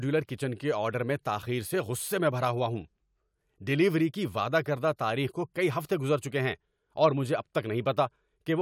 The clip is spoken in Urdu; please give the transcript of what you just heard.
ماڈیولر کچن کے آرڈر میں تاخیر سے غصے میں بھرا ہوا ہوں۔ ڈلیوری کی وعدہ کردہ تاریخ کو کئی ہفتے گزر چکے ہیں، اور مجھے اب تک نہیں پتہ کہ وہ